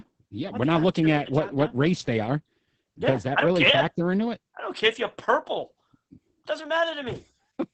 yeah. We're not looking at what what done. race they are. Yeah, Does that really care. factor into it? I don't care if you're purple. Doesn't matter to me.